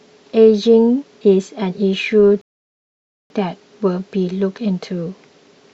ageing is an issue that will be looked into